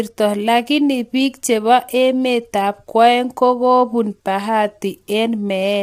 lakini pik chepo emet ab kwaeng kokopun�bahati�eng�meet